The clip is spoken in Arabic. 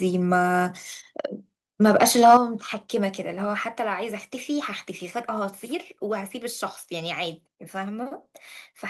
ما ما بقاش اللي هو متحكمه كده اللي هو حتى لو عايزه اختفي هختفي فجاه هطير وهسيب الشخص يعني عادي فاهمه